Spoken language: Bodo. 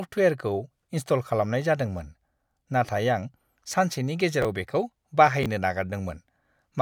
सफ्टवेयारखौ इनस्टल खालामनाय जादोंमोन, नाथाय आं सानसेनि गेजेराव बेखौ बाहायनो नागारदोंमोन